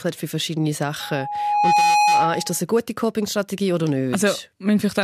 für verschiedene Sachen. Und dann schaut man an, ist das eine gute Coping-Strategie oder nicht. Also wenn vielleicht auch